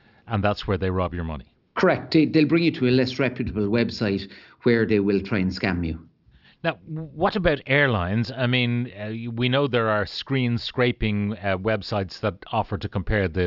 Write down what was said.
and that's where they rob your money. Correct. They, will bring you to a less reputable website where they will try and scam you. Now, what about airlines? I mean, uh, we know there are screen scraping uh, websites that offer to compare the